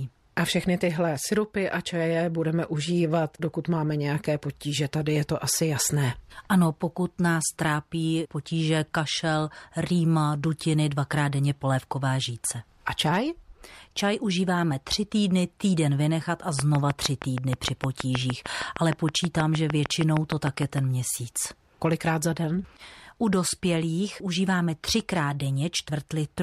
A všechny tyhle syrupy a čaje budeme užívat, dokud máme nějaké potíže. Tady je to asi jasné. Ano, pokud nás trápí potíže, kašel, rýma, dutiny, dvakrát denně polévková žíce. A čaj? Čaj užíváme tři týdny, týden vynechat a znova tři týdny při potížích, ale počítám, že většinou to také ten měsíc. Kolikrát za den? U dospělých užíváme třikrát denně čtvrt litru.